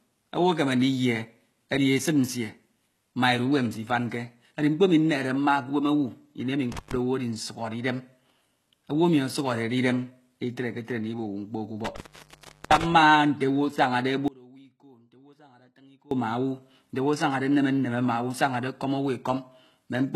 Owu ekeme ndiye eai esia nsie ma edu uwem nsie ifanke Edi mkpo emi nne nereae mma ke wwem owu ini eninkesaae owu ọsukhọre idem itreke tre ndibo owu mkpo ke ubok. mnia nte owu asañade oboro ma owu, nte owu asañade eneme aneme ma owu, asañade ọkọm owu ekọm Mme mkpo